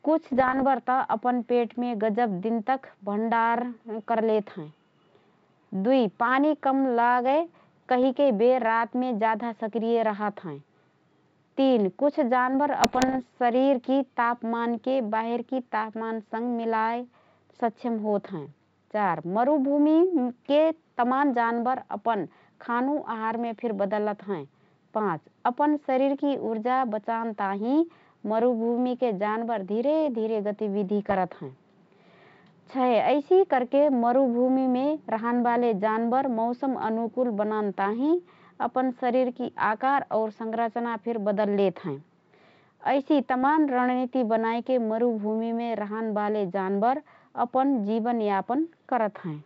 कुछ जानबर त अपन पेटमे गजब दिनतक भण्डारण करलेत हएँ । २. पानी कम लागए कहिके बे रातमे जाधा सक्रिय रहातहएँ । ३. कुछ जानबर अपन शरीरकी तापमानके बाहिरकी तापमानसँग मिलान सक्षम होतहएँ । ४. मरुभूमिके तमान जानबर अपन खानु/आहारमे फिर बदलत हएँ, ५. अपन शरीरमैकि उर्जा बचान ताहिँ मरुभूमिके जानबर धिरे धिरे गतिविधि करत हएँ । ६. ऐसि करके मरुभुमिमे रहनबाले जानबर मौसम अनुकुल बनान ताहिँ अपन शरीरकी आकार और संरचना फिर बदललेत हएँ । ऐसि तमान रणनीति बनाएके मरुभुमिमे रहन बाले जानबर अपन जीवन यापन करत हएँ